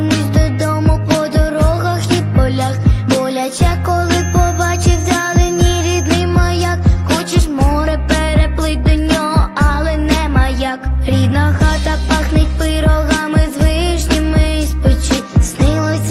Рідна хата пахне пирогами з вишнями спечить, снилось,